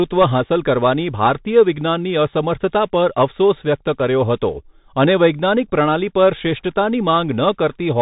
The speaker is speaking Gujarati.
નેતૃત્વ હાંસલ કરવાની ભારતીય વિજ્ઞાનની અસર્મથતા પર અફસોસ વ્યક્ત કર્યો હતો અને વૈજ્ઞાનિક પ્રણાલી પર શ્રેષ્ઠતાની માંગ ન કરતી